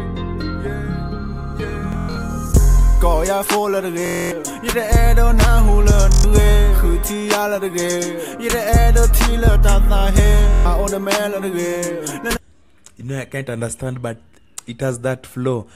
You know I can't understand but it has that flow.